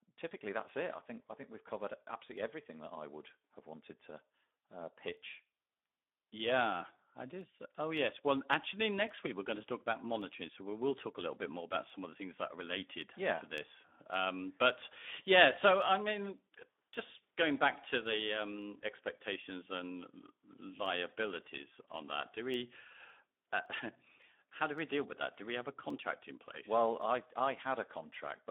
typically, that's it. I think I think we've covered absolutely everything that I would have wanted to uh, pitch. Yeah, I did. Oh, yes. Well, actually, next week we're going to talk about monitoring. So we will talk a little bit more about some of the things that are related yeah. to this. Um, but yeah, so I mean, just going back to the um, expectations and liabilities on that, do we? Uh, how do we deal with that? Do we have a contract in place? Well, I I had a contract,